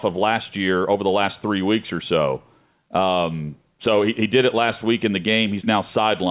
of last year over the last three weeks or so. Um, so he, he did it last week in the game. He's now sidelined